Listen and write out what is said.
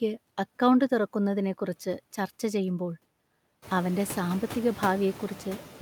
account തുറക്കുന്നതിനെക്കുറിച്ച് ചർച്ച ചെയ്യുമ്പോൾ, അവന്‍റെ സാമ്പത്തിക ഭാവിയെക്കുറിച്ചു